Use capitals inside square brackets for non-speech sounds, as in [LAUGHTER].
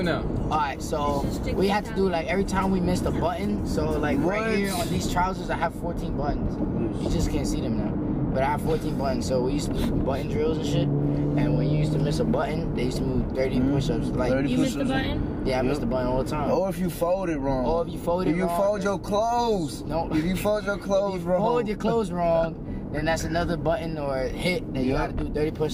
now? All right, so we had to do like every time we missed a button. So like what? right here on these trousers, I have 14 buttons. You just can't see them now. But I have 14 buttons, so we used to do button drills and shit. And when you used to miss a button, they used to move 30 mm-hmm. push-ups. Like 30 you missed the button? Yeah, I yep. missed the button all the time. Or if you fold it wrong. Or if you fold it if wrong. If you fold your clothes. No. If you fold your clothes if you wrong. Fold your clothes wrong. [LAUGHS] Then that's another button or hit that you gotta do 30 push